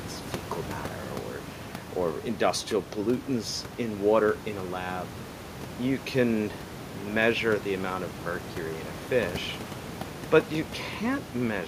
fecal matter, or or industrial pollutants in water in a lab. You can measure the amount of mercury in a fish, but you can't